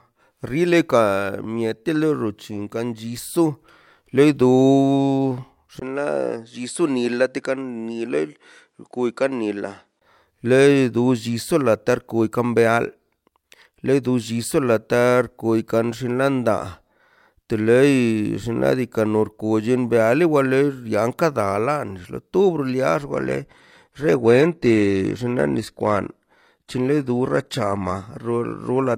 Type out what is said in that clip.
rileka na mieti loch chinkan chiso leido xinla lli chisune latika ni loi kuika nila les zi so late karkwn beal le do llison deal tar kwin kax xinlanda teleix xinladika no kuchan beale ler kagan alaṉx tur bialex ka le xe wente xinla niskwan chinla dura chan ama ro rula